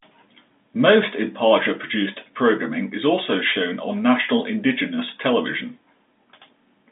Most Imparja-produced programming is also shown on National Indigenous Television.